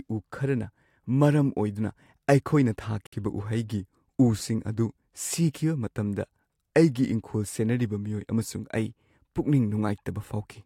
ꯎ ꯈꯔꯅ ꯃꯔꯝ ꯑꯣꯏꯗꯨꯅ ꯑꯩꯈꯣꯏꯅ ꯊꯥꯈꯤꯕ ꯎꯍꯩꯒꯤ ꯎꯁꯤꯡ ꯑꯗꯨ ꯁꯤꯈꯤꯕ ꯃꯇꯝꯗ ꯑꯩꯒꯤ ꯏꯪꯈꯣꯜ ꯁꯦꯟꯅꯔꯤꯕ ꯃꯤꯑꯣꯏ ꯑꯃꯁꯨꯡ ꯑꯩ ꯄꯨꯛꯅꯤꯡ ꯅꯨꯡꯉꯥꯏꯇꯕ ꯐꯥꯎꯈꯤ꯫